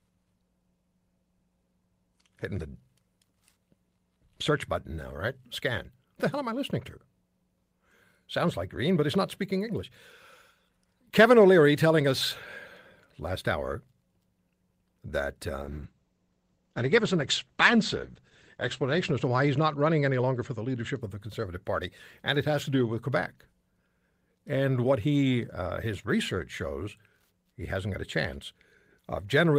Hitting the search button now, right? Scan. What the hell am I listening to? Sounds like Green, but it's not speaking English. Kevin O'Leary telling us last hour that um, and he gave us an expansive explanation as to why he's not running any longer for the leadership of the Conservative Party, and it has to do with Quebec. And what he uh, his research shows, he hasn't got a chance of generating